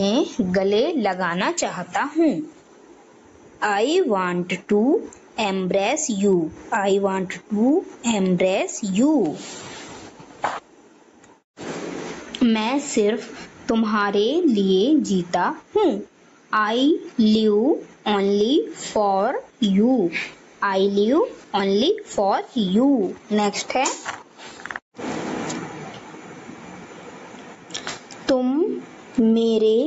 तुम्हें गले लगाना चाहता हूँ I want to embrace you I want to embrace you मैं सिर्फ तुम्हारे लिए जीता हूँ I live only for you I live only for you next है तुम मेरे